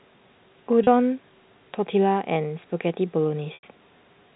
Udon Tortillas and Spaghetti Bolognese